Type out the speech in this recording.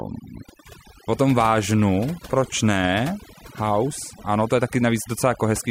o tom vážnu, proč ne, house. Ano, to je taky navíc docela jako hezký,